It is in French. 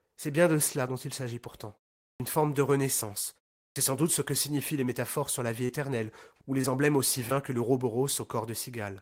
c'est bien de cela dont il s'agit pourtant, d'une forme de renaissance. C'est sans doute ce que signifient les métaphores sur la vie éternelle, ou les emblèmes aussi vains que le Roboros au corps de cigale.